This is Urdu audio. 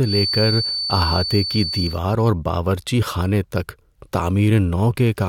سے لے کر احاطے کی دیوار اور باورچی خانے تک تعمیر نو کے